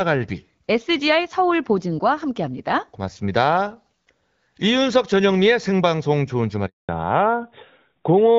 진사갈비, SGI 서울보증과 함께합니다. 고맙습니다. 이윤석 전영미의 생방송 좋은 주말입니다.